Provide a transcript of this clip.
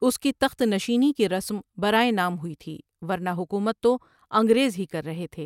اس کی تخت نشینی کی رسم برائے نام ہوئی تھی ورنہ حکومت تو انگریز ہی کر رہے تھے ۔